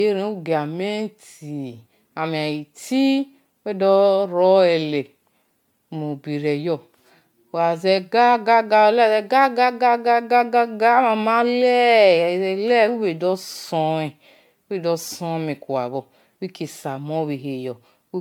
ren uwi-gio tu ogha tiii uwi dorolele mube-reyo ogha ze ga, ga, ga, ga, amama le uwe-gha lele uwi samon bhe he yo